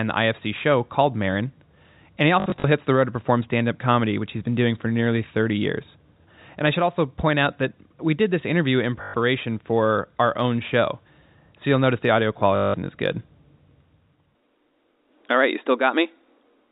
the IFC show called Maron. And he also still hits the road to perform stand up comedy, which he's been doing for nearly 30 years. And I should also point out that we did this interview in preparation for our own show. So you'll notice the audio quality isn't as good. All right, you still got me?